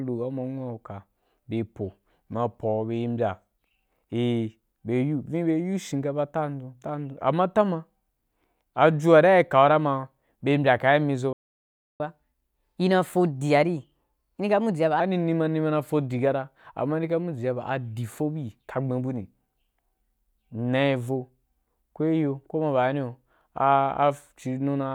ama a nwu wa i uka bye ri ka file wari bye po, bye ma po wa bye ri mbya eevin bye yi’u bue ri yiu shukafa tan dʒun tan dʒun ama tama, aju wa’a ri i ka ra ma bye mbya kaimi zo ba, ina yī fo dī ari, ni ka muji ba fa an ni ma na fodi ari kata, amma ni ka myi ba, adi fo bui ka gben buni. Mna vo ko gi yo ko ma bani gi yo a a ci don